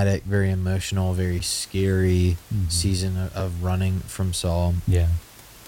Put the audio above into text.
very emotional, very scary mm-hmm. season of running from Saul. Yeah.